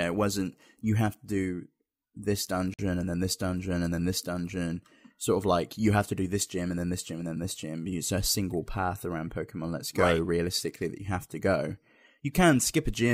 It wasn't you have to do this dungeon and then this dungeon and then this dungeon. Sort of like you have to do this gym and then this gym and then this gym. it's a single path around Pokemon Let's Go right. realistically that you have to go. You can skip a gym